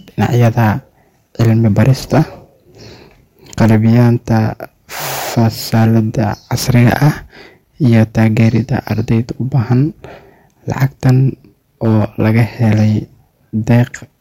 dhinacyada cilmi-baarista, qalabaynta fasallada casriga ah, iyo taageeridda ardayda u baahan. Lacagtan oo laga helay